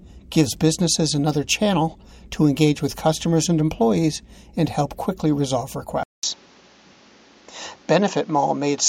gives businesses another channel to engage with customers and employees and help quickly resolve requests. BenefitMall made